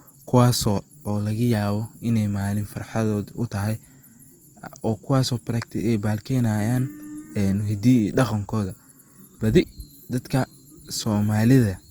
kuwaas oo laga yaabo in malin farxadooda utoho, kuwaas oo bahal kiyeenayo hidaha iyo daqankooda, badi somalida